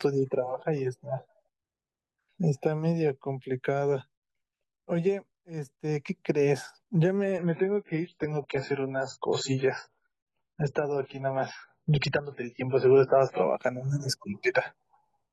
estudio y trabaja y está, está medio complicado. Oye, este, ¿qué crees? Ya me, me tengo que ir, tengo que hacer unas cosillas. He estado aquí nada más, yo quitándote el tiempo, seguro estabas trabajando, una disculpita.